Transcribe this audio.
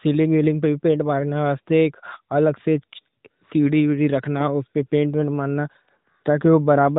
سیلنگ ویلنگ پہ بھی پینٹ مارنا واسطے ایک الگ سیڑھی رکھنا، اس پہ پینٹ مارنا تاکہ وہ برابر